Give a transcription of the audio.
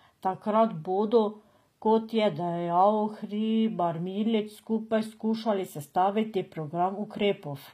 Takrat bodo, kot je dejal Hribar Milič, skupaj skušali sestaviti program ukrepov.